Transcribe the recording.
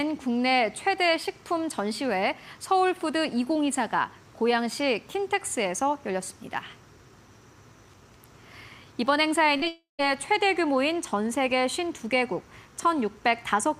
국내 최대 식품 전시회 서울푸드 2024가 고양시 킨텍스에서 열렸습니다. 이번 행사에는 역대 최대 규모인 전 세계 52개국 1,605개사